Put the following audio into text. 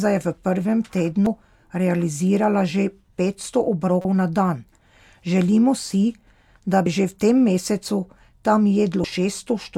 je v prvem tednu realizirala že petsto obrokov na dan, želimo si, da že v tem mesecu tam jedlo šeststo